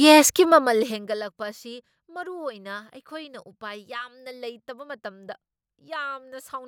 ꯒ꯭ꯌꯥꯁꯀꯤ ꯃꯃꯜ ꯍꯦꯟꯒꯠꯂꯛꯄ ꯑꯁꯤ, ꯃꯔꯨꯑꯣꯏꯅ ꯑꯩꯈꯣꯏꯅ ꯎꯄꯥꯏ ꯌꯥꯝꯅ ꯂꯩꯇꯕ ꯃꯇꯝꯗ, ꯌꯥꯝꯅ ꯁꯥꯎꯅꯤꯡꯢ